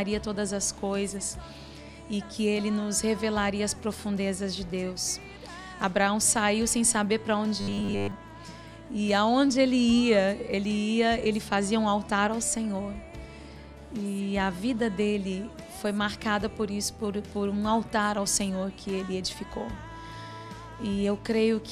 todas as coisas e que ele nos revelaria as profundezas de Deus. Abraão saiu sem saber para onde ia. E aonde ele ia, ele ia, ele fazia um altar ao Senhor. E a vida dele foi marcada por isso, por, por um altar ao Senhor que ele edificou. E eu creio